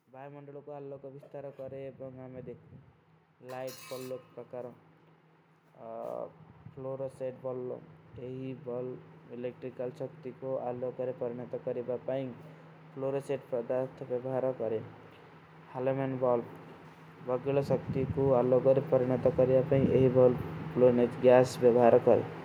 ବିଦ୍ଧୀ କୁ ପରବେଶ କରେ।